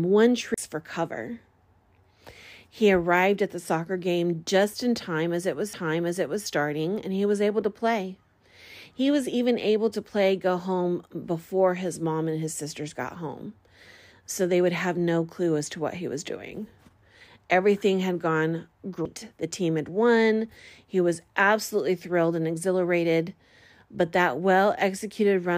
one tree for cover. He arrived at the soccer game just in time as it was starting, and he was able to play. He was even able to play Go Home before his mom and his sisters got home. So they would have no clue as to what he was doing. Everything had gone great. The team had won. He was absolutely thrilled and exhilarated. But that well executed run